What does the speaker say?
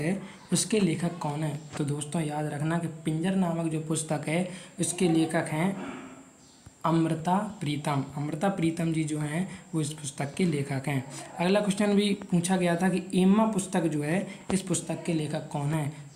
है उसके लेखक कौन है तो दोस्तों याद रखना कि पिंजर नामक जो पुस्तक है उसके लेखक हैं अमृता प्रीतम अमृता प्रीतम जी जो हैं वो इस पुस्तक के लेखक हैं अगला क्वेश्चन भी पूछा गया था कि एमा पुस्तक जो है इस पुस्तक के लेखक कौन है